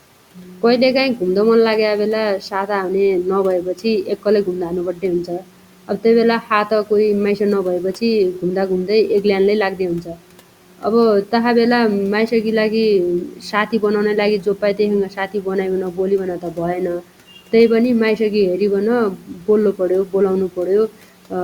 कइलकाइ घुम्द मन लाग्या बेला साता हुन्या नभएपछि एक्कलै लै घुम्द झानो पड्डे हुन्छ । अब तैबेला सात कोइ माइस नभएपछि घुम्दाघुम्दै एग्ल्यान लै लाग्दे हुन्छ । अब तासा बेला माइसगी लागि साती बनाउनाइ लागि जो पायो त्यैसँग साती बनाइबन बोलीबन त भएइन । तैपनि माइसगी हेरिबन बोल्लोपण्यो बोलाउनुपण्यो ।